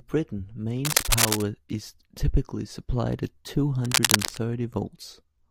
Britain, mains power is typically supplied at two hundred and thirty volts